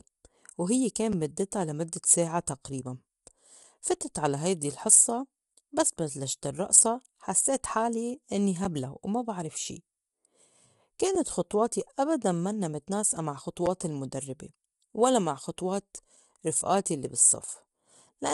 وهيّ كان مدّتا لمدّة ساعة تقريباً، فتت على هيدي الحصّة بس بلّشت الرقصة حسّيت حالي إنّي هبلا وما بعرف شي كانت خطواتي أبداً منّا متْناسْقة مع خطوات المُدرّبة ولا مع خطوات رفئاتي الّي بالصّف